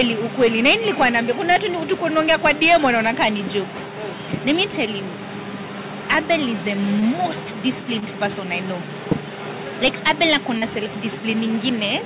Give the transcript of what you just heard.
ukweli. Na nilikuwa naambia kuna watu tuko naongea kwa DM wanaona kama ni jokes. Mm. Let me tell you, Abel is the most disciplined person I know. Like Abel akona self discipline nyingine